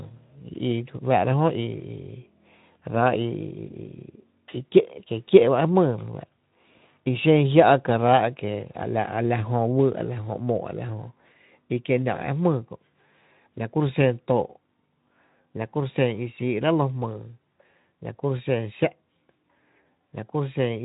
ii re fáá’ ra jö i i i kié’ i ké’ ba ä’ jmyy, i xen jia’ ka’ ráá’ i a la jö wýý’ a l jö ‘moo’ a la jö, i kie’ ‘náá’ ä’ jmýý kö’, la kuro’ xen too’ la kuro’ i xíí’ rá’ loo jmyy, la kuro’ xen xáá’ la kuru xen